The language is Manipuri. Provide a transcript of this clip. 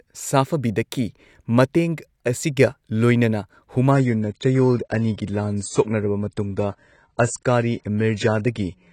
ꯁꯐꯕꯤꯗꯀꯤ ꯃꯇꯦꯡ ꯑꯁꯤꯒ ꯂꯣꯏꯅꯅ ꯍꯨꯃꯥꯌꯨꯟꯅ ꯆꯌꯣꯜ ꯑꯅꯤꯒꯤ ꯂꯥꯟ ꯁꯣꯛꯅꯔꯕ ꯃꯇꯨꯡꯗ ꯑꯁꯀꯥꯔꯤ ꯃꯤꯔꯖꯥꯗꯒꯤ